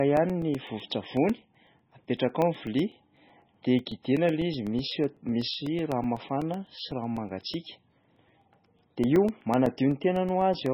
ihany ny vovovn-tsavony, apetraka ao ny vilia de guidena lay izy, misy o- misy rano mafana sy rano mangatsiaka, de io manadio ny tenany ho azy